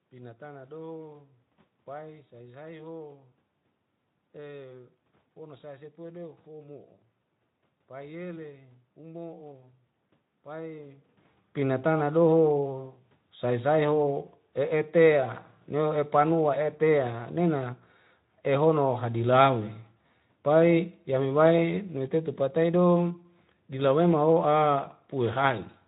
pina tana do pai sai sai ho e hono sae sepue deu' homo'o paiyele humo'o pai pinatana do ho sai saiho e'etea neu epanue'e tea nena ehono hadilau i pai yami wai nuwetetu patai do dila wema o a pue hae